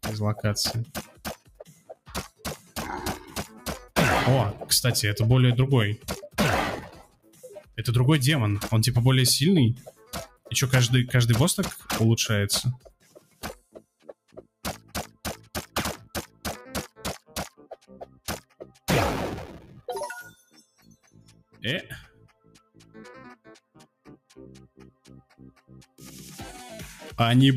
из локации. О, кстати, это более другой. Это другой демон. Он, типа, более сильный. И что, каждый, каждый босс так улучшается?